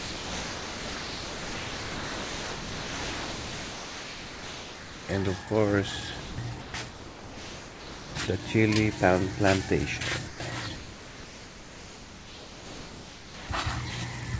and of course the chili plant plantation